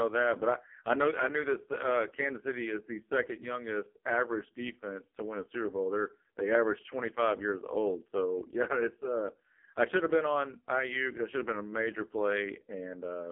know that, but I, I know I knew that uh, Kansas City is the second youngest average defense to win a Super Bowl. They're they average twenty five years old. So yeah, it's uh, I should have been on IU. That should have been a major play and uh,